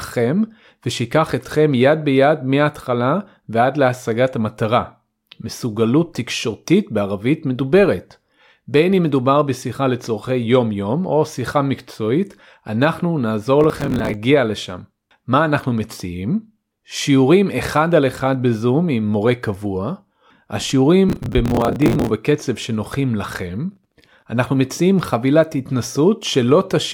לכם, ושיקח אתכם יד ביד מההתחלה ועד להשגת המטרה. מסוגלות תקשורתית בערבית מדוברת. בין אם מדובר בשיחה לצורכי יום-יום או שיחה מקצועית, אנחנו נעזור לכם להגיע לשם. מה אנחנו מציעים? שיעורים אחד על אחד בזום עם מורה קבוע, השיעורים במועדים ובקצב שנוחים לכם, אנחנו מציעים חבילת התנסות שלא תשאיר